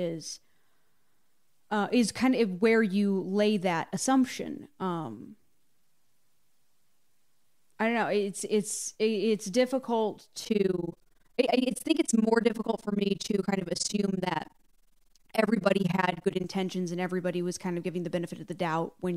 is uh, is kind of where you lay that assumption. Um, I don't know. It's it's it's difficult to. I, I think it's more difficult for me to kind of assume that everybody had good intentions and everybody was kind of giving the benefit of the doubt